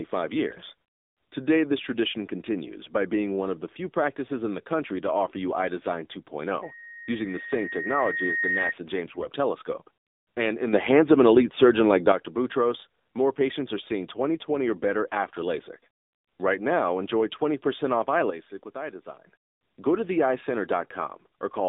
25 years. Today, this tradition continues by being one of the few practices in the country to offer you iDesign 2.0, using the same technology as the NASA James Webb Telescope. And in the hands of an elite surgeon like Dr. Boutros, more patients are seeing 20/20 or better after LASIK. Right now, enjoy 20% off eye LASIK with iDesign. Go to theeyecenter.com or call